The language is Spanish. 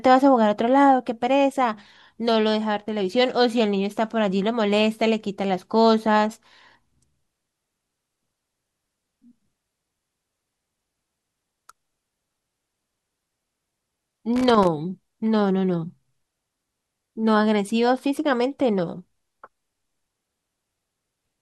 te vas a jugar a otro lado? ¡Qué pereza! No lo deja ver televisión o si el niño está por allí lo molesta, le quita las cosas. No, no, no, no. No agresivos físicamente, no.